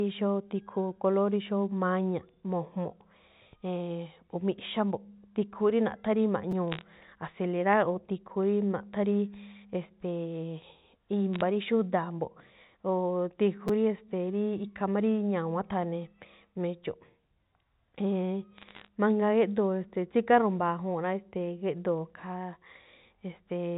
xóo tikhu color rí xóo maña̱ꞌ, mo̱jmo̱ꞌ, e̱e̱n, o miꞌxá mbo̱ꞌ. Tikhu rí naꞌthán rí ma̱ꞌñuu̱ acelerar, o tikhu rí naꞌthán rí, e̱ste̱e̱, i̱mba̱ rí xúdáa̱ mbo̱ꞌ. Oo tikhu rí e̱ste̱e̱, rí ikhaa máꞌ ña̱wán tha̱ne̱, me̱dxo̱ꞌ. E̱e̱n, mangaa éꞌdoo̱, tsí carro mba̱a̱ ñajuu̱n juu̱n rá, e̱ste̱e̱, géꞌdoo̱ khaa, e̱ste̱e̱,